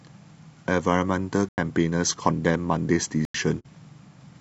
environmental campaigners condemned Monday's decision